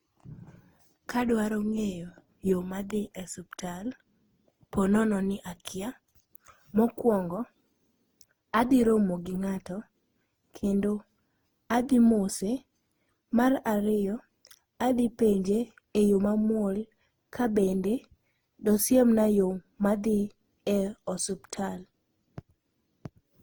Kadwaro ng'eyo yo madhi e suptal po nono ni akia, mokwongo adhiromo gi ng'ato kendo adhi mose. Mar ariyo adhi penje e yo mamuol ka bende dosiemna yo madhi e osuptal.